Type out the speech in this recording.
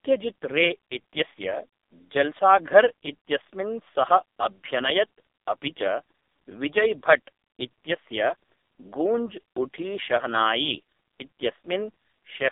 सत्यजित् रे इत्यस्य जल्साघर् इत्यस्मिन् सः अभ्यनयत् अपि च विजय् भट्ट् इत्यस्य गूंज उठी शहनाई इत्यस्मिन्